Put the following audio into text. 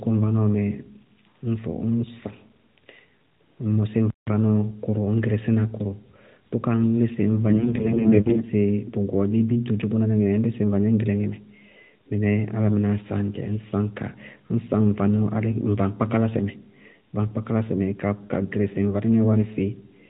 ŋ vanɔɔ mɛ ññ fɔ ññ saŋ, ŋñ mɔsí ŋ vanɔɔ kʋrʋ ŋñ gɩrɩsína kʋrʋ, bʋká ŋñ lísɩ ŋ vagníñgɩlíŋɛ mɛ bíɩ ŋsɩ bʋ gɔɔdíɩ biñto dzʋ bʋná níŋɛ mɛ, ŋñ lísɩ ŋ vagníñgɩlíŋɛ mɛ, mɩnɛɛ álámɩnáá saññ dzɛ, ŋñ sañ ka ŋñ sañ ŋ vanɔɔ álɩ ŋ vaŋkpákalásɛ mɛ, vaŋkpákalásɛ mɛ, ka ka gɩrɩsɩ ŋ vanɩŋɛ wárɩ feé.